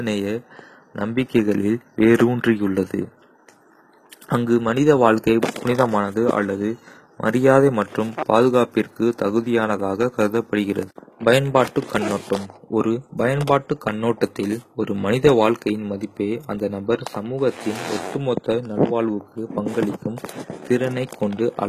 மனிதநேய நம்பிக்கைகளில் வேரூன்றியுள்ளது, அங்கு மனித வாழ்க்கை புனிதமானது அல்லது மரியாதை மற்றும் பாதுகாப்பிற்கு தகுதியானதாக கருதப்படுகிறது. பயன்பாட்டுக் கண்ணோட்டம். ஒரு பயன்பாட்டுக் கண்ணோட்டத்தில், ஒரு மனித வாழ்க்கையின் மதிப்பை அந்த நபர் சமூகத்தின் ஒட்டுமொத்த நல்வாழ்வுக்கு பங்களிக்கும் திறனைக் கொண்டு